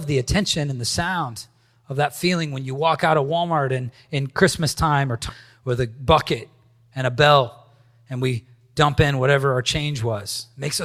the attention and the sound of that feeling when you walk out of Walmart and in Christmas time or Target with a bucket and a bell and we dump in whatever our change was. It makes